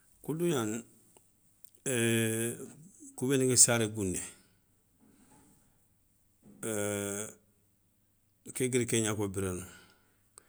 Koundou gnani kou béni ga saré gouné ké guiri kégnako bironou,